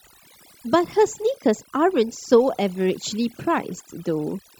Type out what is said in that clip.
but her sneakers aren't so averagely priced though